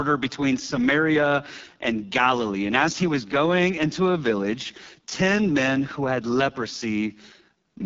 border between Samaria and Galilee. And as he was going into a village, 10 men who had leprosy